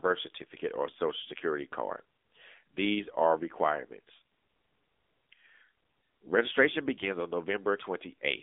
birth certificate or social security card. These are requirements. Registration begins on November 28th